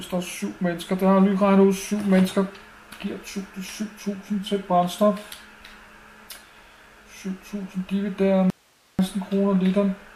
hvis der er syv mennesker. Det har jeg lige regnet ud. Syv mennesker giver 7.000 til brændstof. 7.000 divideret 16 kroner literen.